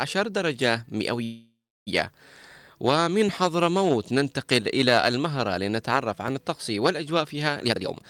درجة مئوية ومن حضرموت ننتقل إلى المهرة لنتعرف عن الطقس والأجواء فيها لهذا اليوم